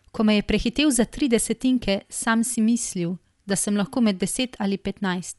Ko me je prehitel za tri desetinke, sam si mislil, da sem lahko med deset ali petnajst.